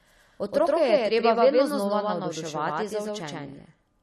Otroke je treba vedno znova navduševati za učenje.